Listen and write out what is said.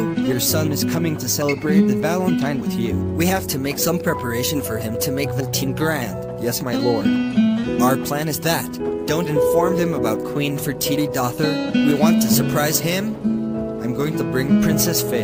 your son is coming to celebrate the Valentine with you. We have to make some preparation for him to make the team grand. Yes, my lord. Our plan is that. Don't inform them about Queen Fertiti Dother. We want to surprise him. I'm going to bring Princess Fay.